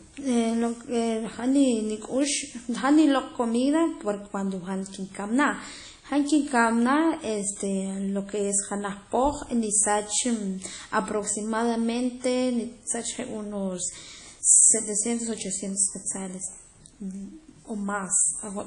Lo que han nik'ux han niloq' comida por cuando han kinkamana han kinkamana este lo que es janaj poh ni saach aproximandamente nisaach unos setecientos ochocientos quetzales o más